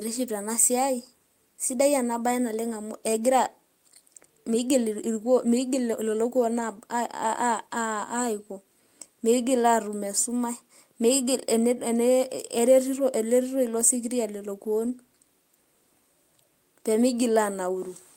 naitiship tena siai, sidai ena baye naleng' amu egira; miigil lelo kuuon aatum esumash, eretito ilo sikiria lelo kuon pee miigil aanauru.